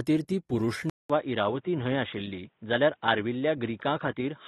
ती पुरुष्णि वा इरावती न्हंय आशिल्ली जाल्यार आर्विल्ल्या ग्रीकांखातीर